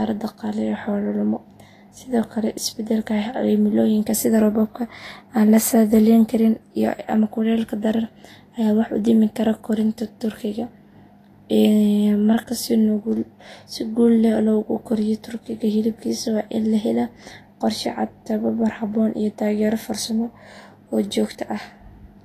dhaqaale iyo xoolo lumo. Sidoo kale, isbeddelka cimilooyinka sida roobabka aan la saadaalin karin ama kulaylka daran ayaa wax u dhimi kara korinta turkiga. Marka si guul leh loogu koriyo turkiga hilibkiisa, waa in la helaa qorshe cad, tababar habboon, iyo taageero farsamo oo joogto ah.